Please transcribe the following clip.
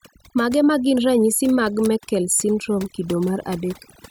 Mage magin ranyisi mag Meckel syndrome kido mar adek